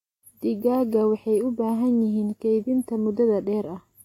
Digaaga waxay u baahan yihiin kaydinta mudaa dheer aah.